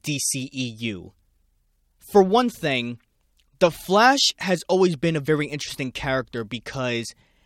DCEU. For one thing, the Flash has always been a very interesting character because